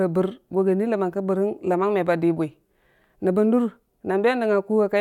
bər, go gə nui ləmmang ka bərəng, ləmmang me ba di bwi, nəbbən durq na be nəngnga ku